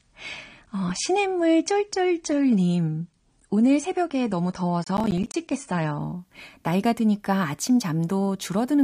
어, 시냇물 쫄쫄쫄님. 오늘 새벽에 너무 더워서 일찍 깼어요. 나이가 드니까 아침 잠도 줄어드는